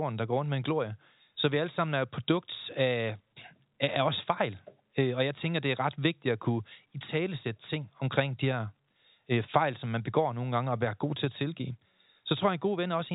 jorden, der går rundt med en glorie. Så vi alle sammen er produkt af, af, af også fejl. Øh, og jeg tænker, det er ret vigtigt at kunne i tale sætte ting omkring de her øh, fejl, som man begår nogle gange, og være god til at tilgive. Så tror jeg, en god ven er også